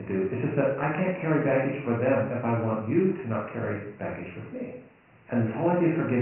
do. It's just that I can't carry baggage for them if I want you to not carry baggage with me. And this whole idea of forgiveness